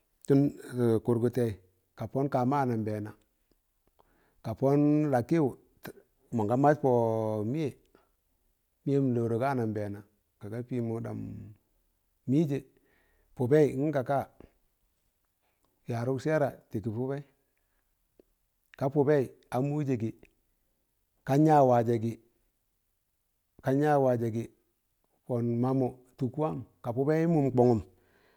tun kụrgụtẹị ka pọn ka- ma anambẹẹna ka pọn lakịyụ mọnga maz pọ mịyẹ meyẹm lọrọ ga anambẹẹna ka pịmọ ɗam mịjẹ, pụbẹị ngaka? yarụk sẹẹra tịkị pụbẹị, ka pụbẹị a mụjẹ gị kan ya wajẹ gị, kan ya wajẹ gị, pọn mamụ tụkwam ka pụbẹị mụm kọngụm,